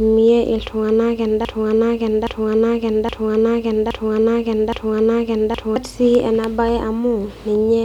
natumie iltung'anak endaa sii enabaye amu ninye